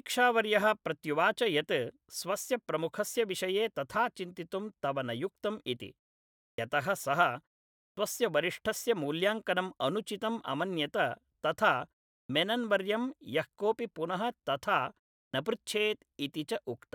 शा वर्यः प्रत्युवाच यत् स्वस्य प्रमुखस्य विषये तथा चिन्तितुं तव न युक्तम् इति यतः सः स्वस्य वरिष्ठस्य मूल्याङ्कनम् अनुचितम् अमन्यत तथा मेनन्वर्यं यः कोपि पुनः तथा न पृच्छेत् इति च